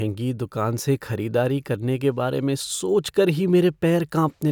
महंगी दुकान से खरीदारी करने के बारे में सोच कर ही मेरे पैर काँपने